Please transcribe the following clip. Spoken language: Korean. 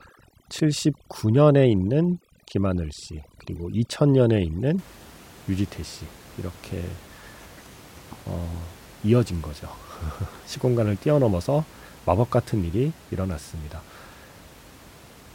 79년에 있는 김하늘 씨 그리고 2000년에 있는 유지태 씨 이렇게 어, 이어진 거죠. 시공간을 뛰어넘어서 마법 같은 일이 일어났습니다.